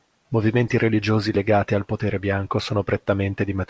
Movimenti religiosi legati al potere bianco sono prettamente di